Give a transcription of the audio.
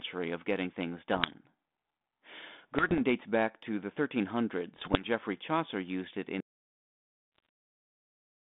century of getting things done. Guerdon dates back to the 1300s when Geoffrey Chaucer used it in the